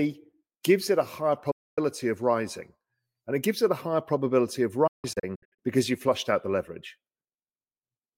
gives it a higher probability of rising. And it gives it a higher probability of rising because you flushed out the leverage.